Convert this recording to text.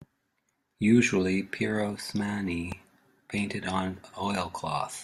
Usually, Pirosmani painted on oilcloth.